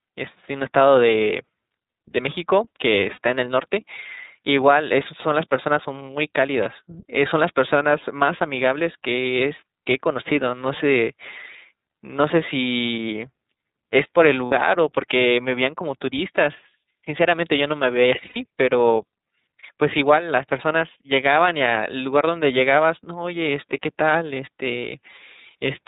es un estado de México, que está en el norte. Igual es- son las personas son muy cálidas, eh, son las personas más amigables que es que he conocido. No sé, no sé si es por el lugar o porque me veían como turistas. Sinceramente yo no me veía así, pero pues igual las personas llegaban y al lugar donde llegabas, no, oye, este, ¿qué tal? Este este,